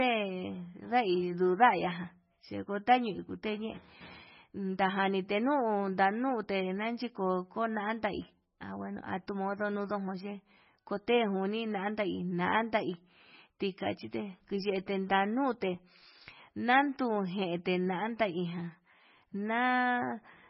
nudai naján, xhekutañuu kuxheñe ndajanite nuu ndanute nai chiko konantai anduga tumodo nuduu yee, kute njuni nantai nantai chikachite kunete ndandute nanduu jete nantai nán, na